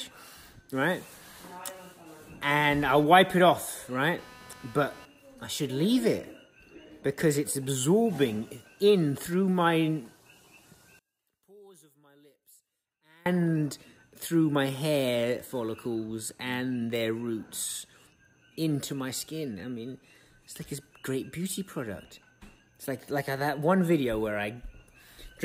right? And I wipe it off, right? But I should leave it because it's absorbing in through my pores of my lips and through my hair follicles and their roots into my skin. I mean, it's like this great beauty product. It's like like that one video where I